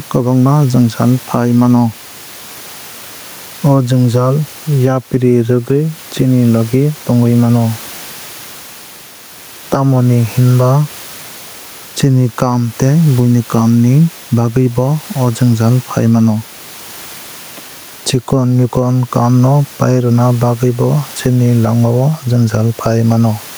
kwbangma jwngjal fai mano. O jwngjal yapri rwgwui chini logi tongwui mano. Tamoni hinba chini kaam tei buini kaam ni bagwui bo o jwnngjal fai mano. Chikon mikon kaam no pairwna bagwui bo chini langma o jwngjal fai mano.